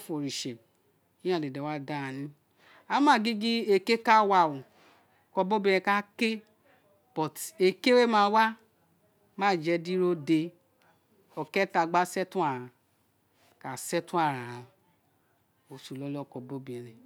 ofo oritse ighan dédé wada ghan n ama gin gin éké ka eao ọkọ biri obiren ka ké but éké wé ma wa ma je di odé okéèta gba settle ara ghan owun ré si inoli oko biri